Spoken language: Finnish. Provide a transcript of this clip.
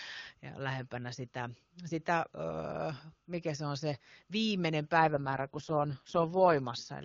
ja lähempänä sitä, sitä öö, mikä se on se viimeinen päivämäärä, kun se on, se on voimassa. Eli